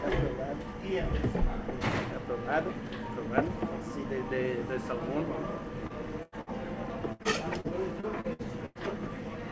Aprovado. Yeah. Aprovado. Aprovado. See the, the, the salmon. Four